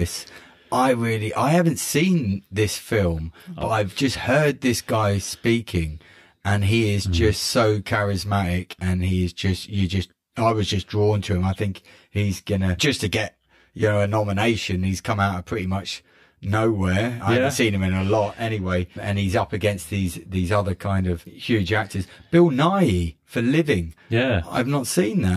I really I haven't seen this film, but oh. I've just heard this guy speaking and he is mm. just so charismatic and he is just you just I was just drawn to him. I think he's gonna just to get, you know, a nomination, he's come out of pretty much nowhere. I haven't seen him in a lot anyway, and he's up against these these other kind of huge actors. Bill Nighy for Living. Yeah, I've not seen that,